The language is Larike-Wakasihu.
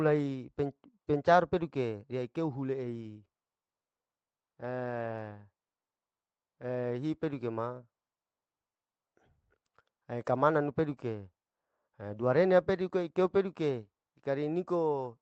mulai pen-pencar peduke riya ikeu hule'i hii pedukema ae kamanan peduke, ha dua rene peduke ikeu peduke ikare niko